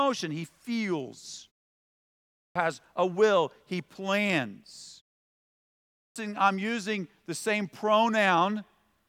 emotion, he feels. He has a will, he plans. noticing, I'm using the same pronoun,